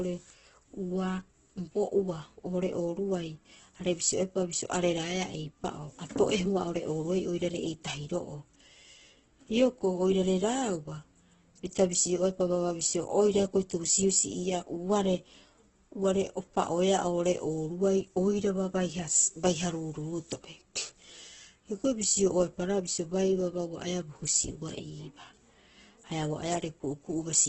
oo'ore uaa, bo ua, oo'ore ooruai. Are bisio'oepa bisio areraeaa eipa'oo, ato'ehua oo'ore ooruai oirare ei tahiro'oo. Hioko'i oirareraauba, pita bisi'oepa babaa bisio, oira hioko'i tuusi husi ii'aa, uare, uare opa'oeaa oo'ore ooruai oiraba baiha, baiha ruuruuto'e. Hioko'i bisio'oepa roga'a bisio, bai baabaa ua'oeaa bo husi'ua iibaa, haia ua'oeaa ore ku'uku'ubasi'abai